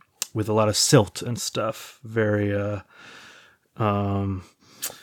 with a lot of silt and stuff, very uh, um,